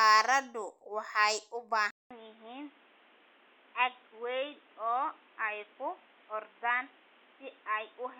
Doofaarradu waxay u baahan yihiin aag weyn oo ay ku ordaan si ay u